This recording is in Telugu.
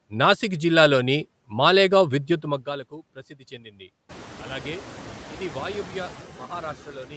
నాసిక్ జిల్లాలోని మాలెగావ్ విద్యుత్ మగ్గాలకు ప్రసిద్ధి చెందింది, అలాగే ఇది వాయువ్య మహారాష్ట్రలోని